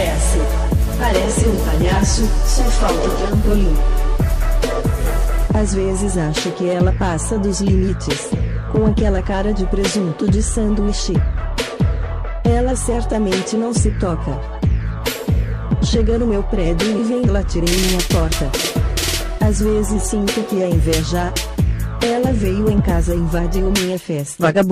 é assim. Parece um palhaço, só falta o trampolim às vezes acha que ela passa dos limites com aquela cara de presunto de sanduíche. Ela certamente não se toca. Chega no meu prédio e vem latir em minha porta. Às vezes sinto que é inveja. Ela veio em casa e invadiu minha festa. Vagabunda.